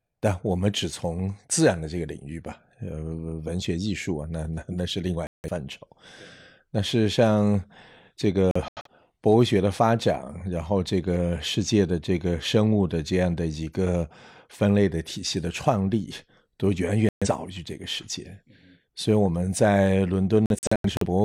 但我们只从自然的这个领域吧。呃，文学艺术啊，那那那是另外范畴。那事实上，这个。博物学的发展，然后这个世界的这个生物的这样的一个分类的体系的创立，都远远早于这个世界。所以我们在伦敦的自然历史博